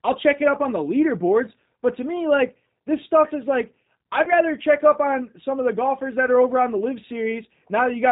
I'll check it up on the leaderboards, but to me, like this stuff is like I'd rather check up on some of the golfers that are over on the LIV Series now that you got